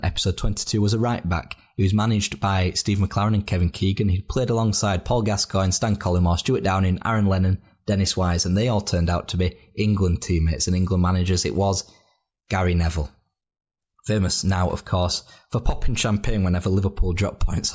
episode 22 was a right back. He was managed by Steve McClaren and Kevin Keegan. He played alongside Paul Gascoigne, Stan Collymore, Stuart Downing, Aaron Lennon, Dennis Wise, and they all turned out to be England teammates and England managers. It was Gary Neville. Famous now, of course, for popping champagne whenever Liverpool drop points